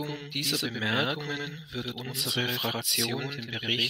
dieser Bemerkungen wird unsere Fraktion den Bericht